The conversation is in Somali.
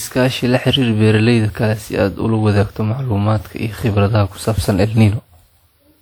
Iskaashi La xiriir beeralayda kale si aad ula wadaagto macluumaadka iyo khibradaha ku saabsan El Niño.